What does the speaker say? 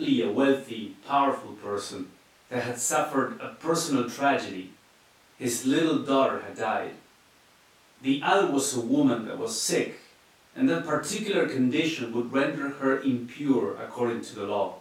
a wealthy, powerful person that had suffered a personal tragedy. His little daughter had died. The other was a woman that was sick, and that particular condition would render her impure according to the law.